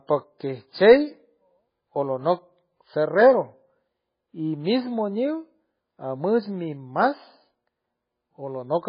apoquetshein olonoc serrero y mismo niw amochmimás alomoc